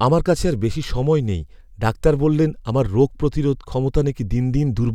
আমার কাছে আর বেশি সময় নেই। ডাক্তার বললেন আমার রোগ প্রতিরোধ ক্ষমতা না কি দিন দিন দুর্বল